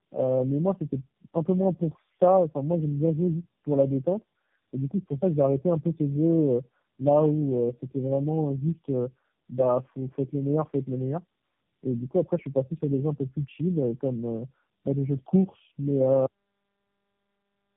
Euh, mais moi, c'était un peu moins pour ça. Enfin, moi, j'aime bien jouer juste pour la détente. Et du coup, c'est pour ça que j'ai arrêté un peu ces jeux euh, là où euh, c'était vraiment juste, euh, bah, faut, faut être le meilleur, faut être le meilleur. Et du coup, après, je suis passé sur des jeux un peu plus chill, euh, comme euh, bah, des jeux de course. Mais euh,